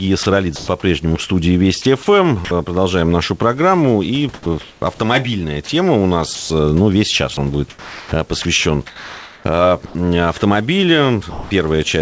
Гия Саралидзе по-прежнему в студии Вести ФМ. Эм. Э, продолжаем нашу программу. И э, автомобильная тема у нас, э, ну, весь час он будет посвящен автомобилям. Первая